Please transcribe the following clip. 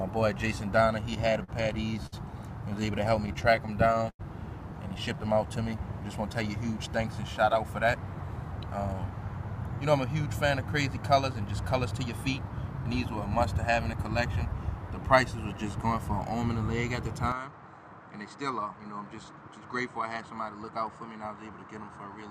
my boy Jason Donna, he had a pair of these. He was able to help me track them down and he shipped them out to me. Just want to tell you huge thanks and shout out for that. Um, you know I'm a huge fan of crazy colors and just colors to your feet. And these were a must to have in the collection. The prices was just going for an arm and a leg at the time and they still are. You know, I'm just just grateful I had somebody look out for me, and I was able to get them for a really good price.